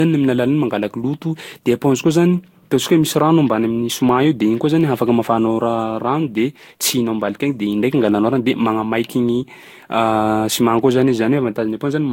zany amin'ny alalan'iny mangalaky loto. De éponge koa zany, ataontsika hoe misy rano ao ambany amin'ny siman eo de igny koa zany hafaka hamafanao ra- rano de tsihinao ambaliky agny de igny ndraiky angalanao rano de magnamaiky gny siman koa zan izy. Zany hoe avantagen'ny éponge zany